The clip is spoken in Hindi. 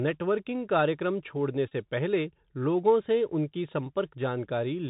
नेटवर्किंग कार्यक्रम छोड़ने से पहले लोगों से उनकी संपर्क जानकारी